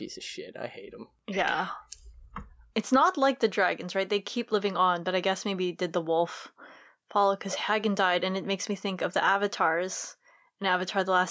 piece of shit. I hate him. Yeah. It's not like the dragons, right? They keep living on, but I guess maybe did the wolf follow because Haggon died, and it makes me think of the avatars in Avatar: The Last